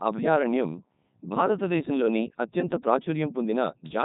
అభయారణ్యం భారతదేశంలోని అత్యంత ప్రాచుర్యం పొందిన